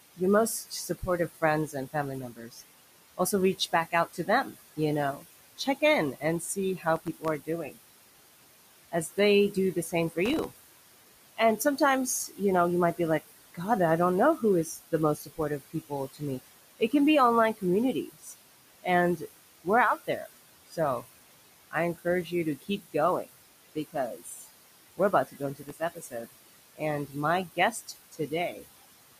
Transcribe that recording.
your most supportive friends and family members also reach back out to them, you know, check in and see how people are doing as they do the same for you. And sometimes, you know, you might be like, God, I don't know who is the most supportive people to me. It can be online communities and we're out there. So I encourage you to keep going because we're about to go into this episode. And my guest today,